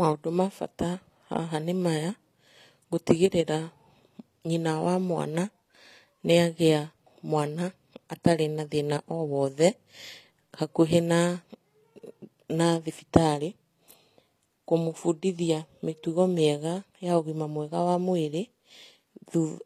Maũndũ mabata haha nĩ maya, gũtigĩrĩra nyina wa mwana nĩ agĩa mwana atarĩ na thĩna o wothe hakuhĩ na thibitarĩ, kũmũbundithia mĩtugo mĩega ya ũgima mwega wa mwĩrĩ